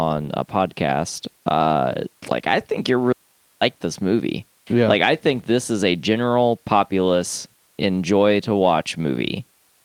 on a podcast, uh, like I think you're really like this movie. Yeah. Like I think this is a general populace enjoy to watch movie